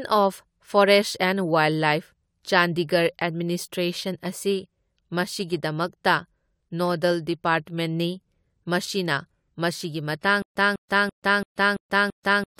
of forest and wildlife, Chandigarh administration ꯑꯁꯤ ꯃꯁꯤꯒꯤꯗꯃꯛꯇ nodal ꯗꯤꯄꯥꯔꯠꯃꯦꯟꯠꯅꯤ, ꯃꯁꯤꯅ ꯃꯁꯤꯒꯤ ꯃꯇꯥꯡꯗ